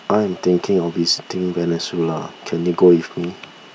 I am thinking of visiting Venezuela can you go with me